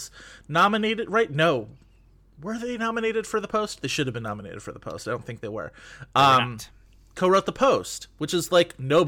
nominated. Right? No, were they nominated for the Post? They should have been nominated for the Post. I don't think they were. Um, co-wrote the Post, which is like nobody